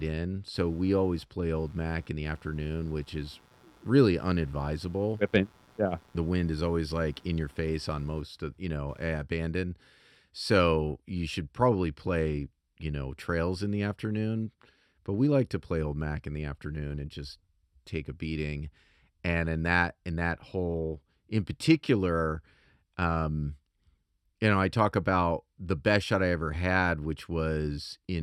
in. So we always play Old Mac in the afternoon, which is really unadvisable. Ripping. Yeah. The wind is always like in your face on most of, you know, eh, abandoned. So you should probably play, you know, trails in the afternoon. But we like to play Old Mac in the afternoon and just take a beating. And in that, in that hole, in particular, um, you know, I talk about the best shot I ever had, which was in